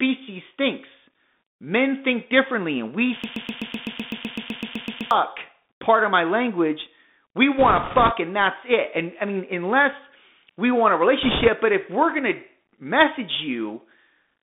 species thinks. Men think differently, and we fuck, part of my language. We want to fuck, and that's it. And I mean, unless we want a relationship, but if we're going to message you